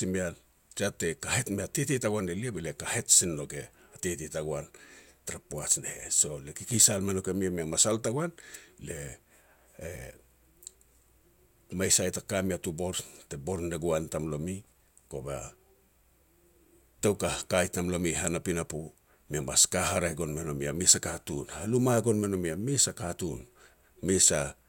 mean, jia te kahet mea titi tagoan elia, be lia kahet si ne nouk a titi tagoan tara poaj ne heh. So lia kikisal me nouk e mi mi a masal tagoan, lia e-e mei sai ta ka mea tu bor te bor ne guan i tamlomi, kava tou kaka i tamlomi hana pinapo, e mi mas ka haraeh me no mi a mes a katun, haluma haraeh me no me a mes a katun, mes a